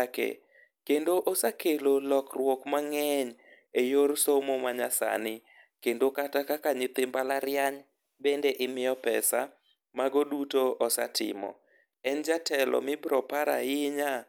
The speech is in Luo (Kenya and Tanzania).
dakie kendo osekelo lokruok mang'eny e yor somo manyasani kendo kata kaka nyithi mbalariany bende imiyo pesa, mago duto osetimo ,en jatelo mibiro par ahinya